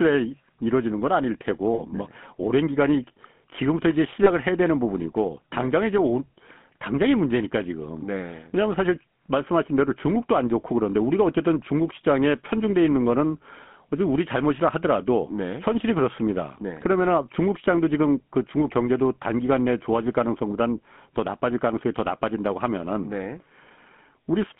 이틀에 이루어지는 건 아닐 테고 뭐 네. 막 오랜 기간이 지금부터 이제 시작을 해야 되는 부분이고 당장에 이제 오, 당장이 문제니까 지금. 네. 왜냐하면 사실 말씀하신 대로 중국도 안 좋고 그런데 우리가 어쨌든 중국 시장에 편중돼 있는 거는 어쨌든 우리 잘못이라 하더라도 네. 현실이 그렇습니다. 네. 그러면 중국 시장도 지금 그 중국 경제도 단기간 내 좋아질 가능성보단 더 나빠질 가능성이 더 나빠진다고 하면은 네. 우리